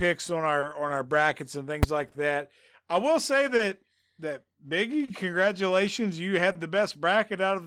picks on our on our brackets and things like that. I will say that that Biggie, congratulations! You had the best bracket out of